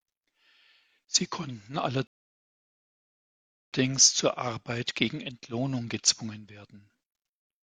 Sie konnten allerdings zur Arbeit gegen Entlohnung gezwungen werden.